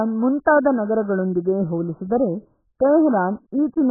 ಮುಂತಾದ ನಗರಗಳೊಂದಿಗೆ ಹೋಲಿಸಿದರೆ ಟೇಹರಾನ್